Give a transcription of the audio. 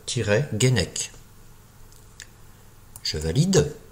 Guénec. Je valide.